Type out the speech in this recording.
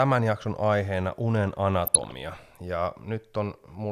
tämän jakson aiheena unen anatomia ja nyt on, mulla